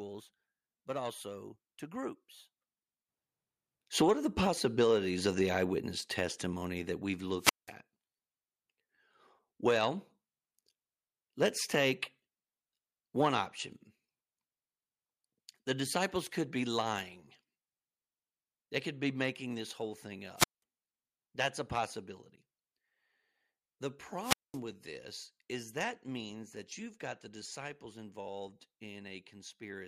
but also to groups. So, what are the possibilities of the eyewitness testimony that we've looked at? Well, let's take one option. The disciples could be lying. They could be making this whole thing up. That's a possibility. The problem with this is that means that you've got the disciples involved in a conspiracy.